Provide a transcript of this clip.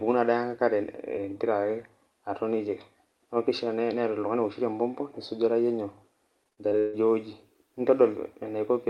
na enkare ingira aton neaku kishaa meeta oltungani ooshito empopo nisuj iyie ntare nintadol